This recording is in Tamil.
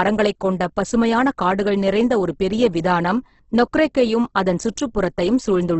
மரங்களைக் கொண்ட பசுமையான காடுகள் நிறைந்த ஒரு பெரிய விதானம் நொக்ரெக்கையும் அதன் சுற்றுப்புறத்தையும் சூழ்ந்துள்ளது.